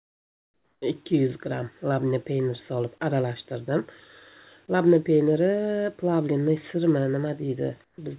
ikki yuz gramm labni peynir solib aralashtirdim labni peyniri plavlenniy sirmi nima deydi bizda